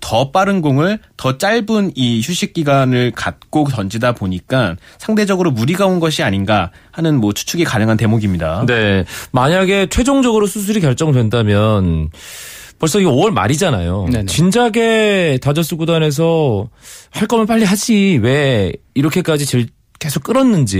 더 빠른 공을 더 짧은 이 휴식 기간을 갖고 던지다 보니까 상대적으로 무리가 온 것이 아닌가 하는 뭐 추측이 가능한 대목입니다. 네. 만약에 최종적으로 수술이 결정된다면 벌써 이 5월 말이잖아요. 네네. 진작에 다저스 구단에서 할 거면 빨리 하지 왜 이렇게까지 질, 계속 끌었는지